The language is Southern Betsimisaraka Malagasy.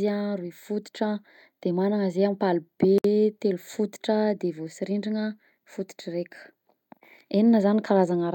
a roy fototra, de magnana zay ampalibe telo fototra, de voatsirindrina fototry raiky, enina zany karazagna